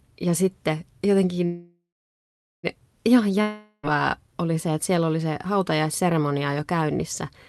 Ja sitten jotenkin ihan järkyttävää oli se, että siellä oli se hautajaisseremonia jo käynnissä.